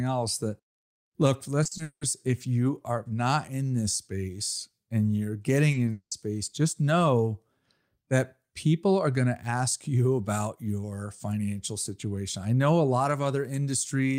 else that Look, listeners, if you are not in this space and you're getting in space, just know that people are going to ask you about your financial situation. I know a lot of other industries